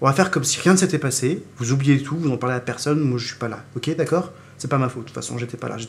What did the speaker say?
On va faire comme si rien ne s'était passé, vous oubliez tout, vous en parlez à personne, moi je suis pas là, ok, d'accord C'est pas ma faute, de toute façon j'étais pas là, j'étais